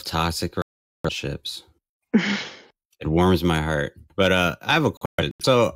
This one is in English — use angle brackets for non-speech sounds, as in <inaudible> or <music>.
toxic relationships. <laughs> it warms my heart. But uh I have a question. So